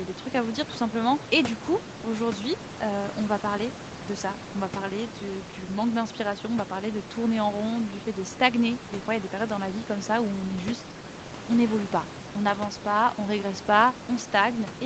des trucs à vous dire tout simplement. Et du coup, aujourd'hui, euh, on va parler de ça. On va parler du manque d'inspiration, on va parler de tourner en rond, du fait de stagner. Des fois, il y a des périodes dans la vie comme ça où on est juste, on n'évolue pas. On n'avance pas, on régresse pas, on stagne. Et